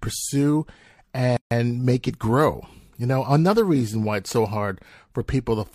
pursue and make it grow. You know, another reason why it's so hard for people to